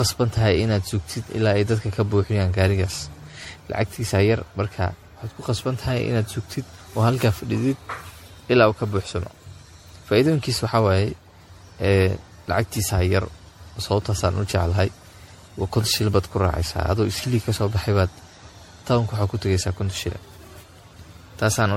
qasbantahay in ad sugtid ila ay dadka kabuuxiyan garigaas, lacagtiis aya yar markas waxad ku qasbantahay inad sugtid ood halkaa fadhidid ila uu kabuxsamo. Faidoyinkiis waxaa wayee ee lacagtiisaa yar sababtaas ayan ujeclahay wa konton shilin bad kuraceysaa, ado isli kasoobaxay bad tawnk waxaad kutageysaa konton shilin. Taas ayan